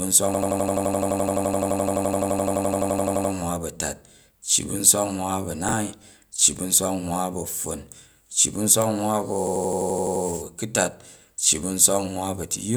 bu̱ nswak nhwa bu̱ a̱naai, cci bu̱ nswak nwa bu̱ a̱pffon, cci bu̱ nswak niwa bu̱ a̱kutat, cci bu̱ nswak nhwa bu̱ a̱tuyring,